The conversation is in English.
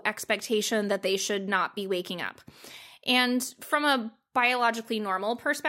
expectation that they should not be waking up. And from a biologically normal